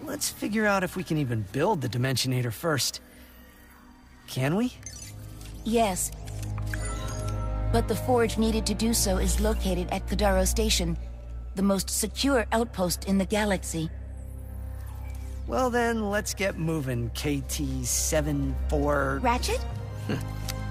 Let's figure out if we can even build the Dimensionator first. Can we? Yes. But the forge needed to do so is located at Kadaro Station, the most secure outpost in the galaxy. Well then, let's get moving, KT-74... Ratchet?